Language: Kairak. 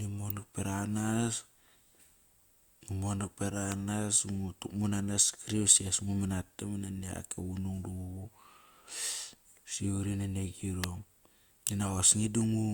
monak berak anas, ngu monak berak anas, ngu tukmu namas kri iva saqias ngu manatam naniak ke qunung duququ, siqari nani agirong.